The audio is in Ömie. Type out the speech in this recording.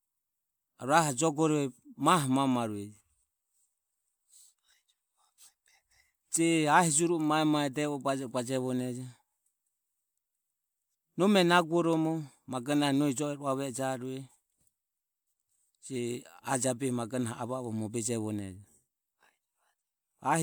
arue aho jogore maho mamarueje je ahi juru e mae mae vajevone nome naguoromo magonahe nohi jo e ro uave ero. Je a jabehi magonahe avo avoho mobene ahi